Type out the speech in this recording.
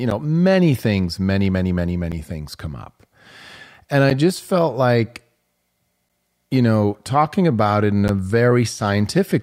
you know, many things, many, many, many, many things come up. And I just felt like, you know, talking about it in a very scientific